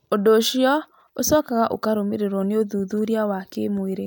Ũndũ ũcio ũcokaga ũkarũmĩrĩrwo nĩ ũthuthuria wa kĩmwĩrĩ.